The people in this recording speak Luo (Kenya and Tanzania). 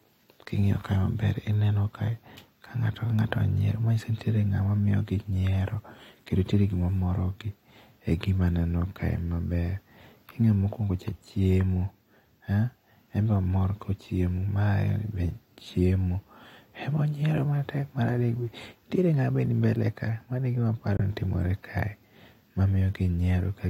king'iyo kae maber, ineno kae ka ng'ato ka ng'ato nyiero. Manyiso ni nitiere ng'at ma miyo gi nyiero kendo nitiere gima moro gi. Egima aneno kae maber. King'iyo mokuongo cha chiemo. En be omor kochiemo. Mar ariyo ni be chiemo. En be onyiero matek. Mar adek be. Nitiere ng'a bende ni mbele ka. Mano e gima aparo ni timore kae. Mamiyo gi nyiero ka